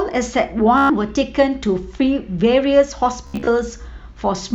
except one were taken to various hospitals for